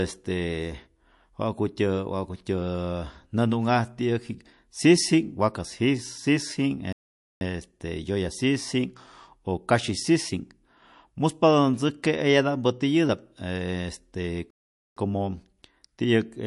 est wa'kutyä wa'kutyä näntu'nhaj ti'yäkji'k sisji'k, wakas sis sisji'k, e este yoya sisji'k, o kasyi sisji'nh, muspatä ntzäk'ke' eyata'mpä tiyäta'p, e este como ti'yäk